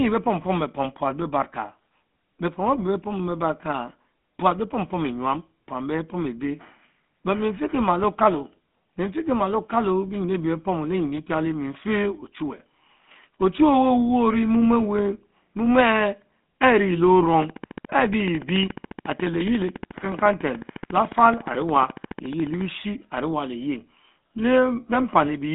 bee pom pom bepom puat beh barka, bepom eben be pommes beh barka puat ben pom pom Enyam, pual ben Ponak lbeh but mie nfikemal okalor but miefiki mal okalo, benyin ehh bie beh pomn, Lenyinu mifieh ochuwel, Ochuwel, enh Ewels whimu weres one mom ance le orong eum., Eweh whnn wereh orie mom aree le orong ehh. biebie, areteleyie kankangnter, Lafal arewa, que lebisni arewa le yeh, le beupan lebeye